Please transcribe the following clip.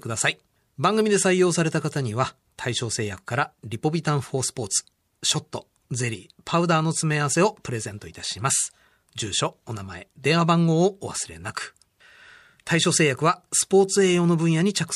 ください。番組で採用された方には、対象製薬からリポビタン4スポーツ、ショット、ゼリー、パウダーの詰め合わせをプレゼントいたします。住所、お名前、電話番号をお忘れなく。対処製薬はスポーツ栄養の分野に着